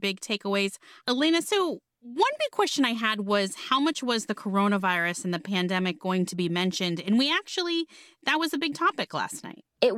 big takeaways. Alayna, so one big question I had was how much was the coronavirus and the pandemic going to be mentioned? And we actually, that was a big topic last night. It